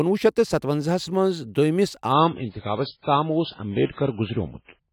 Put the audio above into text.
کُنوُہ شیٚتھ تہٕ ستوَنزاہ ہَس منٛز دوٚیِمس عام انتخابس تام اوس امبیڈکر گُزریومُت